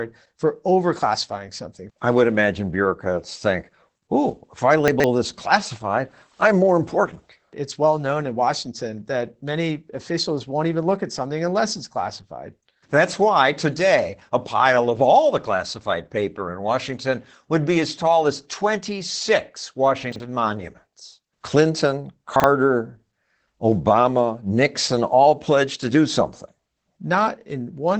for overclassifying something. I would imagine bureaucrats think, "Oh, if I label this classified, I'm more important." It's well known in Washington that many officials won't even look at something unless it's classified. That's why today a pile of all the classified paper in Washington would be as tall as 26 Washington monuments. Clinton, Carter, Obama, Nixon all pledged to do something. Not in one